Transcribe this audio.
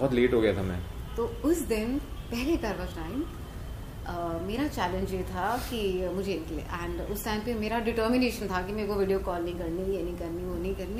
late हो गया था मैं तो उस दिन पहले करवा टाइम मेरा चैलेंज ये था कि मुझे निकले एंड उस टाइम पे मेरा डिटर्मिनेशन था कि मेरे को वीडियो कॉल नहीं करनी ये नहीं करनी वो नहीं करनी